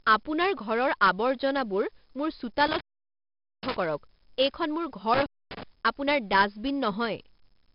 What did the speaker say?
আপোনাৰ ঘৰৰ আৱৰ্জনাবোৰ মোৰ চোতালত কৰক। এইখন মোৰ ঘৰ আপোনাৰ ডাষ্টবিন নহয়!